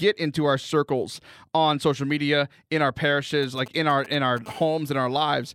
get into our circles on social media in our parishes like in our in our homes in our lives